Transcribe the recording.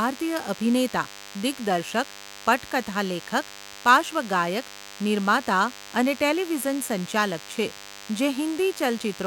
ભારતીય અભિનેતા, દિગ્દર્શક, પટકથા લેખક, પાર્શ્વગાયક, નિર્માતા અને ટેલિવિઝન સંચાલક છે, જે હિન્દી ચલચિત્રોમાં